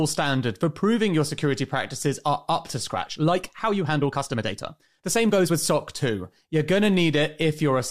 standard for proving your security practices are up to scratch, like how you handle customer data. The same goes with SOC 2. You're going to need it if you're a